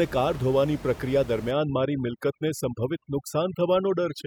Car ધોવાની પ્રક્રિયા દરમિયાન મારી મિલકતને સંભવિત નુકસાન થવાનો ડર છે.